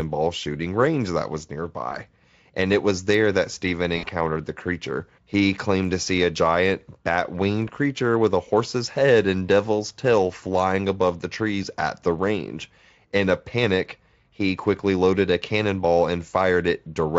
cannonball shooting range that was nearby. And it was there that Stephen encountered the creature. He claimed to see a giant bat winged creature with a horse's head and devil's tail flying above the trees at the range. In a panic, he quickly loaded a cannonball and fired it